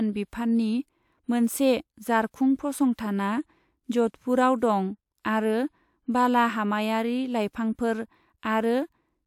बिफाननि मोनसे जारखुं फसंथाना ज'धपुराव दं आरो बाला हामायारि लाइफांफोर आरो